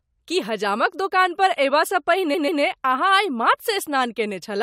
की हजामक दोकान पर अयबासँ पहिने अहाँ आइ माथसँ स्नान कयने